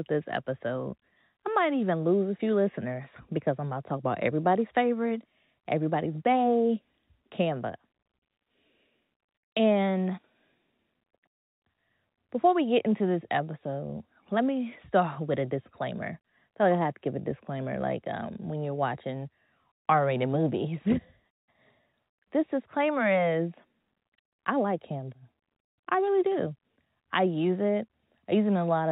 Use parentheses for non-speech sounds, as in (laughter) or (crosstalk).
with this episode. I might even lose a few listeners because I'm about to talk about everybody's favorite, everybody's bae, Canva. And before we get into this episode, let me start (laughs) with a disclaimer. I feel like I have to give a disclaimer, like um, when you're watching R rated movies. (laughs) This disclaimer is I like Canva. I really do. I use it. I use it in a lot